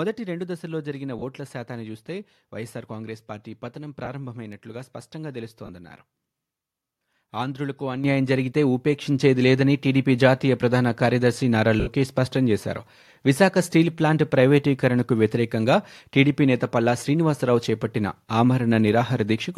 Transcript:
మొదటి రెండు దశల్లో జరిగిన ఓట్ల శాతాన్ని చూస్తే వైఎస్ఆర్ కాంగ్రెస్ పార్టీ పతనం ప్రారంభమైనట్లుగా స్పష్టంగా తెలుస్తోందన్నారు ఆంధ్రులకు అన్యాయం జరిగితే ఉపేక్షించేది లేదని టీడీపీ జాతీయ ప్రధాన కార్యదర్శి నారా లోకేష్ స్పష్టం చేశారు విశాఖ స్టీల్ ప్లాంట్ ప్రైవేటీకరణకు వ్యతిరేకంగా టీడీపీ నేత పల్లా శ్రీనివాసరావు చేపట్టిన ఆమరణ నిరాహార దీక్షకు